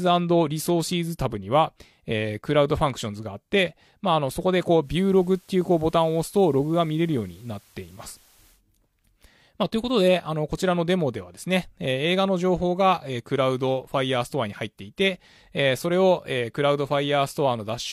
and Resources タブには、えー、クラウドファンクションズがあって、まあ、あの、そこでこう、ビューログっていうこうボタンを押すとログが見れるようになっています。まあ、ということで、あの、こちらのデモではですね、えー、映画の情報が、えー、クラウドファイヤーストアに入っていて、えー、それを、えクラウドファイヤーストアのダッシ